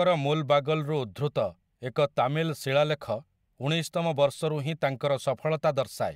ମୁଲବାଗଲରୁ ଉଦ୍ଧୃତ ଏକ ତାମିଲ ଶିଳାଲେଖ ଉଣେଇଶତମ ବର୍ଷରୁ ହିଁ ତାଙ୍କର ସଫଳତା ଦର୍ଶାଏ ।